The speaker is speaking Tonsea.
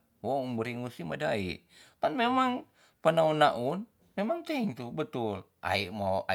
wo um beringus si ma dai. tan memang panaun naun memang ti tu ai mo